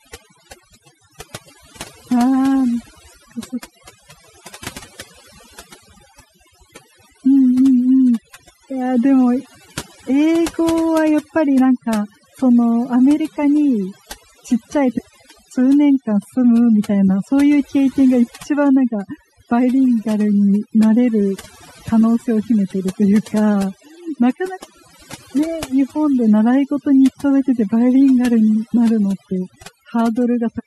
ん。ああ、そっかそっか。うんうんうん。いやー、でも英語はやっぱりなんか、そのアメリカにちっちゃい時に数年間住むみたいな、そういう経験が一番なんかバイリンガルになれる可能性を秘めてるというか、なかなかね、日本で習い事に行っただけでバイリンガルになるのってハードルが高